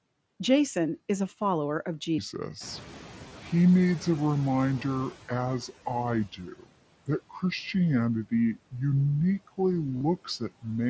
Jason is a follower of Jesus. He needs a reminder, as I do, that Christianity uniquely looks at